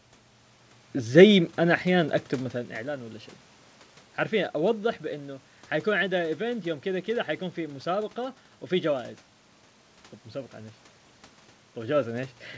زي انا احيانا اكتب مثلا اعلان ولا شيء حرفيا اوضح بانه حيكون عندها ايفنت يوم كذا كذا حيكون في مسابقه وفي جوائز طب مسابقه عن ايش؟ طب جوائز عن ايش؟